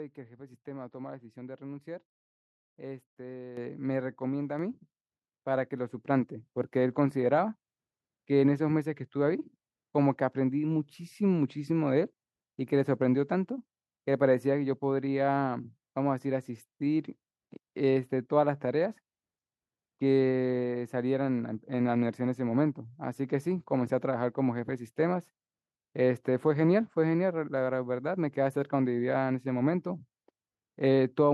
de que el jefe de sistema toma la decisión de renunciar, este, me recomienda a mí para que lo suplante, porque él consideraba que en esos meses que estuve ahí, como que aprendí muchísimo, muchísimo de él y que le sorprendió tanto que le parecía que yo podría, vamos a decir, asistir este, todas las tareas que salieran en en la universidad en ese momento. Así que sí, comencé a trabajar como jefe de sistemas. Este, fue genial, fue genial, la gra- verdad, me quedaba cerca donde vivía en ese momento. Eh, todo